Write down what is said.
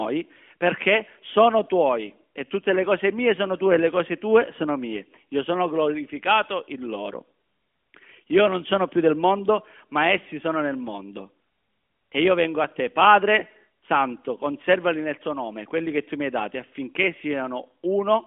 noi, perché sono tuoi e tutte le cose mie sono tue e le cose tue sono mie. Io sono glorificato in loro. Io non sono più del mondo, ma essi sono nel mondo. E io vengo a te, Padre Santo, conservali nel tuo nome, quelli che tu mi hai dati, affinché siano uno